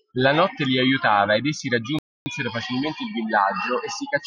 La notte li aiutava ed essi raggiunsero facilmente il villaggio e si